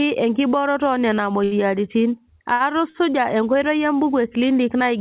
enkiborooto onena moyiaritin . atusuja enkoitoi embuku e clinic